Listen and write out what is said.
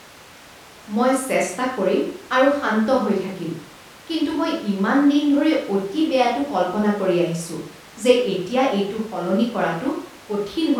মই চেষ্টা কৰিম আৰু শান্ত হৈ থাকিম কিন্তু মই ইমান দিন ধৰি অতি বেয়াটো কল্পনা কৰি আহিছো যে এতিয়া এইটো সলনি কৰাটো কঠিন